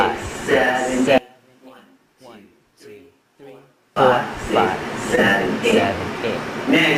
six, seven, eight. One, two, three, four, five, seven, eight. Next,